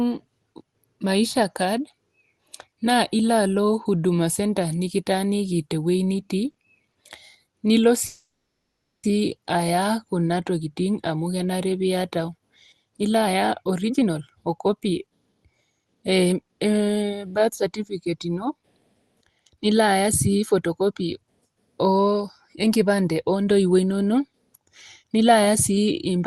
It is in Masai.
maisha card naa ilo alo huduma centre nikitaaniki tewueji nitii nilo sii aya kuna tokiting amu kenare piata ilo aya original o copy eh, birth certificate ino nilo aya sii photocopy oo enkipande ontoiwuo inonok nilo aya sii